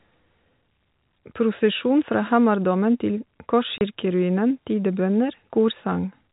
Prosesjon fra Hamardomen til korskirkeruinen, tidebønner, korsang.